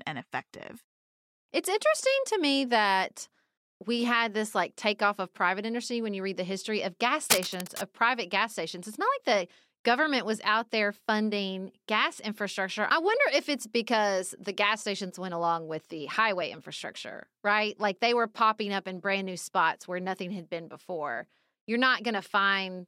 and effective. It's interesting to me that we had this like takeoff of private industry when you read the history of gas stations, of private gas stations. It's not like the government was out there funding gas infrastructure. I wonder if it's because the gas stations went along with the highway infrastructure, right? Like they were popping up in brand new spots where nothing had been before. You're not going to find